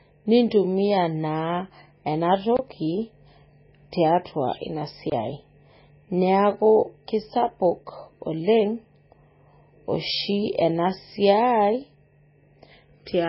nintumia naa enatoki, tiatua inasiai. Neeku kesapuk oleng, oshi enasiai,